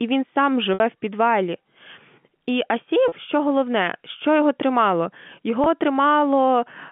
і він сам живе в підвалі. І Асіїв, що головне, що його тримало? Його тримало